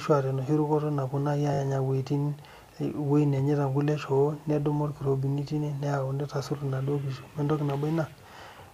nkishu ataa enoshi rukoto napuo Anya ewueji nenyaita enkulie shoo nedumu irkirobini nitasur enaduo kishu ementoki nabo ena